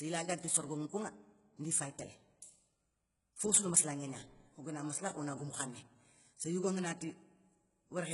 laganti sorogono kounŋa, ndi fay télé. Fofossouna massalanŋé gna, ogana massala ona gomou khané, séli yigo nganati, workhiyatou